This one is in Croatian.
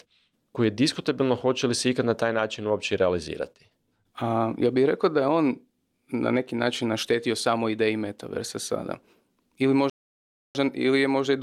koji je diskutabilno hoće li se ikad na taj način uopće realizirati. A, ja bih rekao da je on na neki način naštetio samo ideji metaversa sada. Ili, možda, ili je možda i